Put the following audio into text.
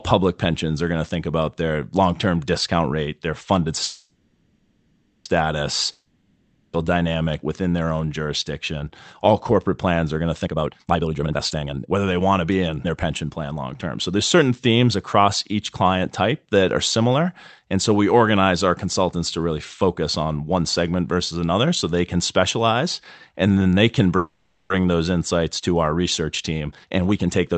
public pensions are going to think about their long term discount rate, their funded status, dynamic within their own jurisdiction. All corporate plans are going to think about liability driven investing and whether they want to be in their pension plan long term. So there's certain themes across each client type that are similar. And so we organize our consultants to really focus on one segment versus another so they can specialize and then they can bring those insights to our research team and we can take those